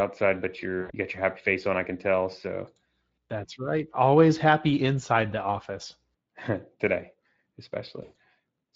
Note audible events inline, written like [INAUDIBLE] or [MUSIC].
outside, but you're, you got your happy face on, I can tell. So that's right. Always happy inside the office. [LAUGHS] today, especially.